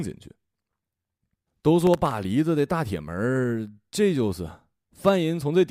进去。都说坝黎子的大铁门，这就是犯人从这